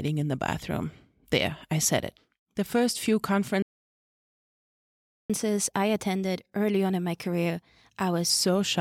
in the bathroom. There, I said it. The first few conferences I attended early on in my career, I was so